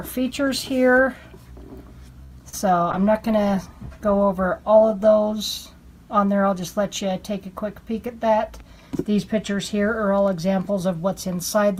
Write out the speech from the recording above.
features here. So I'm not going to go over all of those on there. I'll just let you take a quick peek at that. These pictures here are all examples of what's inside